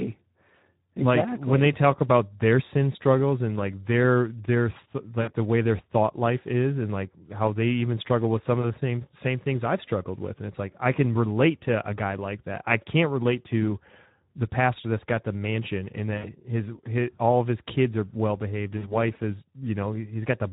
Exactly. Like when they talk about their sin struggles and like their their th- like the way their thought life is and like how they even struggle with some of the same same things I've struggled with and it's like I can relate to a guy like that. I can't relate to the pastor that's got the mansion and that his, his all of his kids are well behaved. wife is, you know, he's got the